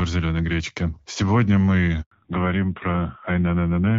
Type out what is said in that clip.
«Зеленой гречки». Сегодня мы говорим про ай на на на